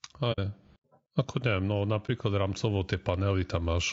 Aj, ako neviem, no napríklad rámcovo tie panely tam máš